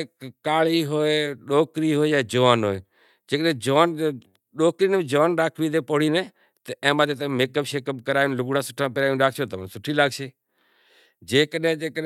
کاڑی ہوئے ڈوکری ہوئے جاں جوان ہوئے جیکڈینہں پوڑہی ناں بھی جوان راکھنڑی سے تو میک اپ سیک اپ کراوے لگڑا بگڑا سوٹھا پہراوے راکھشو تو سوٹھی لگشے جیکڈنہں